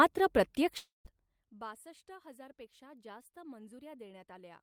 मात्र प्रत्यक्षात बासष्ट हजार पेक्षा जास्त मंजुऱ्या देण्यात आल्या.